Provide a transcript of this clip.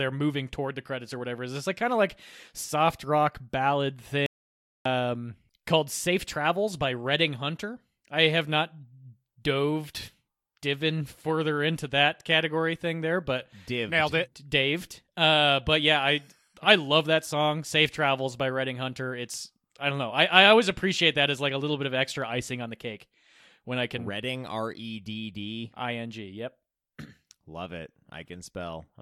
they're moving toward the credits or whatever is this like kind of like soft rock ballad thing. Um, called Safe Travels by Redding Hunter. I have not doved divin further into that category thing there, but nailed it. Daved. Uh, but yeah, I I love that song, Safe Travels by Redding Hunter. It's I don't know. I, I always appreciate that as like a little bit of extra icing on the cake when I can Redding R E D D I N G. Yep. Love it. I can spell.